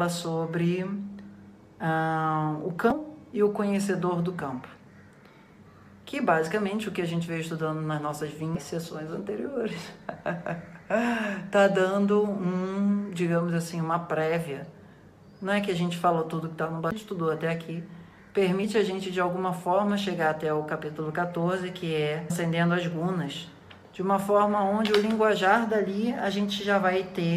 sobre ah, o campo e o conhecedor do campo. Que basicamente o que a gente veio estudando nas nossas 20 sessões anteriores. tá dando um, digamos assim, uma prévia não é que a gente falou tudo que está no Bhagavad estudou até aqui permite a gente, de alguma forma, chegar até o capítulo 14, que é Transcendendo as Gunas, de uma forma onde o linguajar dali a gente já vai ter,